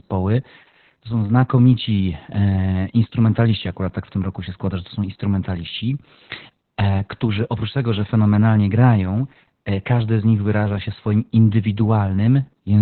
zespoły, to są znakomici e, instrumentaliści, akurat tak w tym roku się składa, że to są instrumentaliści, E, którzy oprócz tego, że fenomenalnie grają, e, każdy z nich wyraża się swoim indywidualnym